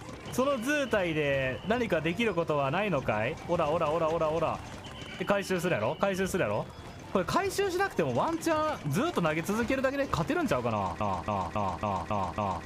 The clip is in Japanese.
その図体で何かできることはないのかいおらおらおらおらおら回収するやろ回収するやろこれ回収しなくてもワンチャンずっと投げ続けるだけで勝てるんちゃうかな